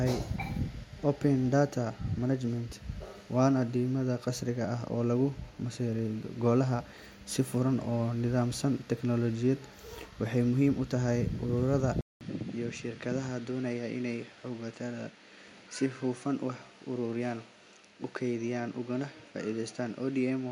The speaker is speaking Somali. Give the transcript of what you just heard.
Open Data Management waana nidaam casri ah oo lagu maareeyo xogaha si furan oo nidaamsan. Teknoolojiyaddan waxay muhiim u tahay ururada iyo shirkadaha doonaya inay xogtooda si hufan u ururiyaan, u kaydiyaan, ugana faa'iideystaan. ODM